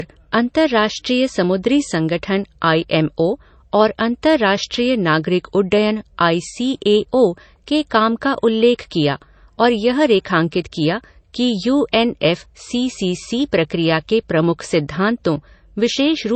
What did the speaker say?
अंतर्राष्ट्रीय समुद्री संगठन आई एम ओ और अंतर्राष्ट्रीय नागरिक उड्डयन आई सी ए ओ के काम का उल्लेख किया और यह रेखांकित किया कि U N F C C C प्रक्रिया के प्रमुख सिद्धांतों, विशेष